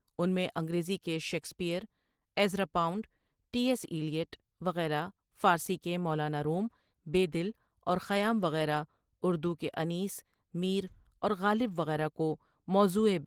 اُن میں انگریزی کے Shakespeare, Ezra Pound, T S Eliot وغیرہ فارسی کے مولانا روم ؔ، بیدل ؔ اور خیامؔ وغیرہ اُردو کے انیسؔ ، میرؔ اور غالب ؔ وغیرہ کو موضوعِ